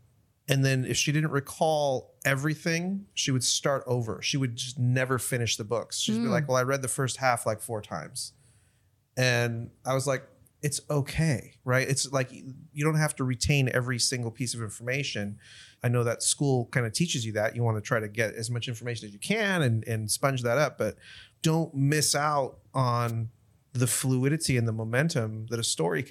and then if she didn't recall everything, she would start over. She would just never finish the books. She'd mm. be like, "Well, I read the first half like four times." And I was like, it's okay, right? It's like you don't have to retain every single piece of information. I know that school kind of teaches you that. You want to try to get as much information as you can and, and sponge that up, but don't miss out on the fluidity and the momentum that a story